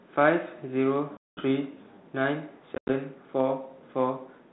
five Zero three nine seven four four